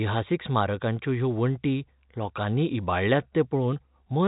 इतिहासीक स्मारकांच्यो ह्यो वण्टी लोकांनी इबाडल्यात तें पळोवन मन